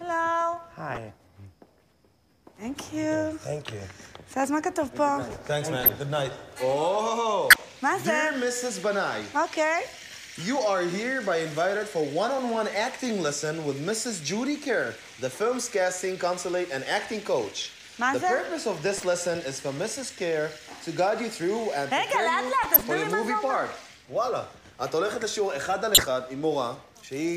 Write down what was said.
הלו. היי. Thank you. Thank you. אז מה כתוב פה? Thanks, man. Good night. Oh! מה זה? Dear Mrs. בנאי. אוקיי. You are hereby invited for one-on-one acting lesson with Mrs. Judy Kerr, the film's casting consulate and acting coach. מה the זה? purpose of this lesson is for Mrs. Kerr to guide you through and prepare רגע, לאט לאט, תסביר לי מה זה וואלה, את הולכת לשיעור אחד על אחד עם מורה, שהיא